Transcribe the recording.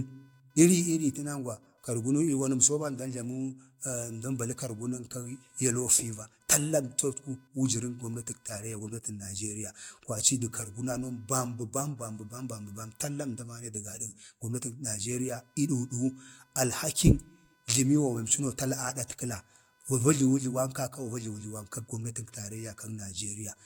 iri iri ii tinangwa kargunu iiwanəmso ba əmdan jlamuu əmdan baluu kargunən kag yaloo fiva talla əmcotku, wujərən gomnatik taraiyya gomnatəg nijeriya kwaci dəg kargunanon bam bə bam bam be bam bam bə bam talla əmda vanayi du gadəg gomnatag nijeriya duduwu əlhakig jləmiwa əmcəno tala adatkəla, wa va jləwi jləwan kaka wa va jləwi jləwəg gomnatəg taraiyya kag nijeriya,